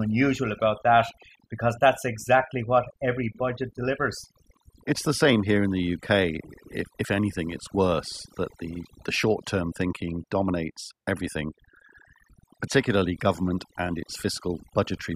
unusual about that, because that's exactly what every budget delivers. It's the same here in the UK. If, if anything, it's worse that the, the short term thinking dominates everything, particularly government and its fiscal budgetary